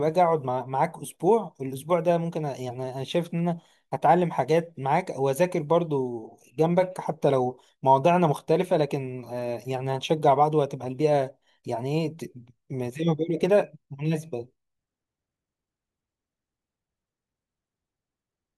ابقى اجي اقعد مع... معاك اسبوع الاسبوع ده ممكن أ... يعني انا شايف ان انا هتعلم حاجات معاك واذاكر برضو جنبك حتى لو مواضيعنا مختلفة لكن آه يعني هنشجع بعض وهتبقى البيئة يعني ايه ت... م- زي ما بيقولوا كده مناسبة